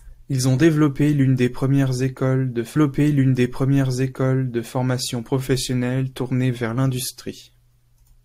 Ils ont développé l'une des premières écoles de formation professionnelle tournées vers l'Industrie.